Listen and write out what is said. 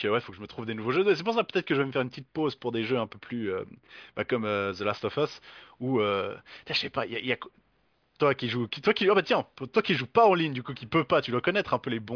euh, ouais, faut que je me trouve des nouveaux jeux. Et C'est pour ça peut-être que je vais me faire une petite pause pour des jeux un peu plus, euh, bah, comme euh, The Last of Us, ou, euh, putain, je sais pas, il y a, il y a- toi qui joue, qui, toi qui, ah bah tiens, pour toi qui joue pas en ligne, du coup qui peut pas, tu dois connaître un peu les bons